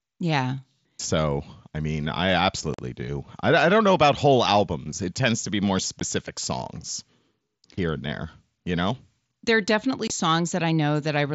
Yeah. So, I mean, I absolutely do. I, I don't know about whole albums, it tends to be more specific songs here and there, you know? there are definitely songs that I know that I